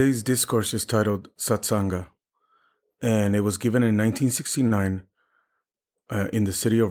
Today's discourse is titled Satsanga, and it was given in 1969 uh, in the city of